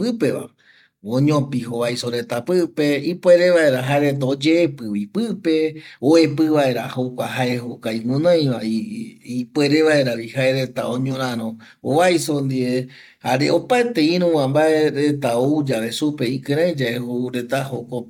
pƚpeva oópi jovaiso reta pƚpe ipuere vaera jaereta oyƚpƚvi pƚpe oepƚ vaera jae jokai gjuinoiva ipuere vaeravi jaereta oñoraro jovaiso ndie jare opaete iruva mbae reta ouyave supe ikƚreƚ yave joureta jokope